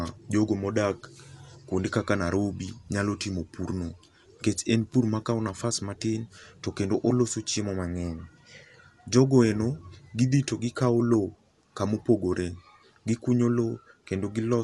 jogo modak kuonde kaka Nairobi nyalo timo pur no, kech en pur makawo nafas matin to kendo oloso chiemo mang'eny. Jogo endo gidhi to gikawo lowo kama opogore, gikunyo lowo, kendo giloso